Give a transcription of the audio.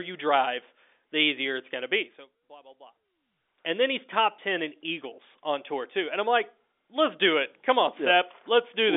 you drive, the easier it's going to be. So blah blah blah. And then he's top 10 in Eagles on tour, too. And I'm like, let's do it. Come on, Sepp. Let's do this.